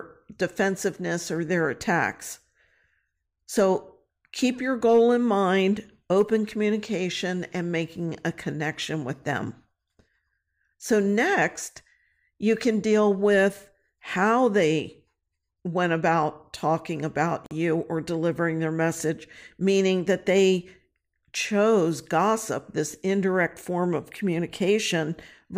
defensiveness or their attacks. So keep your goal in mind, open communication, and making a connection with them. So, next, you can deal with how they went about talking about you or delivering their message, meaning that they chose gossip, this indirect form of communication,